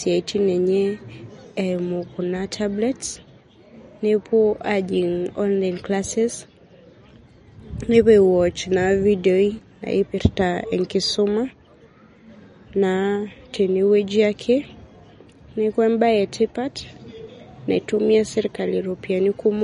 isiaitin enye eimu kuna tablets nepuo ajing online classes, nepuo aiwoch naa ifidioi naipirta enkisuma naa tenewueji ake, neaku embaye etipat naitumia  serkali iropiani kumok